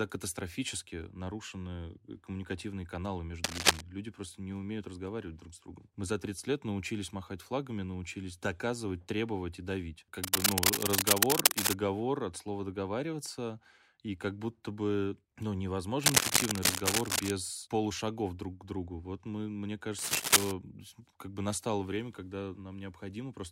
катастрофически нарушены коммуникативные каналы между людьми. Люди просто не умеют разговаривать друг с другом. Мы за 30 лет научились махать флагами, научились доказывать, требовать и давить. Как бы, ну, разговор и договор от слова договариваться — и как будто бы ну, невозможен эффективный разговор без полушагов друг к другу. Вот мы, мне кажется, что как бы настало время, когда нам необходимо просто